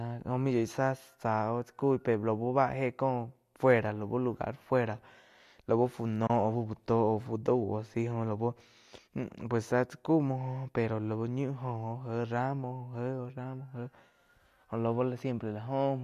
na jo mu yoig záh tsá óh tsá cui pe lau bá éh cóh fuera lau lugar fuera lau fu noh au fu bu tó au fu dau a si lau. Pues zá tzá ku muo pero lau ñiu jo óh je ra muo jé oh ta muo jé oh jó lau siempre la joh